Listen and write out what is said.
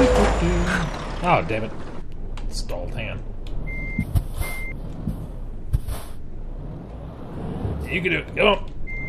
do. Oh, damn it. Stalled hand. You can do it. Go.